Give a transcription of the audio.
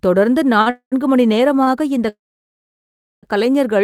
தொடர்ந்து நான்கு மணி நேரமாக இந்த கலைஞர்கள்